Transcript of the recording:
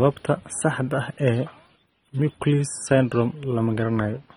Sababta saxda ah ee Mikulicz syndrome lama garanayo.